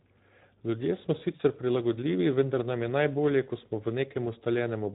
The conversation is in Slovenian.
Ljudje smo sicer prilagodljivi, vendar nam je najbolje, ko smo v nekem ustaljenem